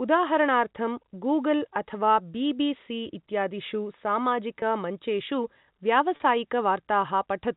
उदाहरणार्थं, गूगल् अथवा बी.बी.सी. इत्यादिषु सामाजिकमञ्चेषु व्यावसायिकवार्ताः पठतु।